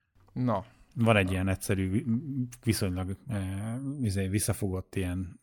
Na. Van egy ilyen egyszerű, viszonylag eh, izé, visszafogott ilyen,